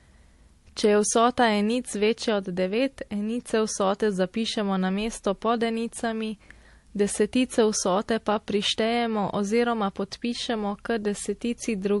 Če je vsota enic večja od devet, enice vsote zapišemo na mesto pod enicami, desetice vsote pa prištejemo oziroma podpišemo k desetici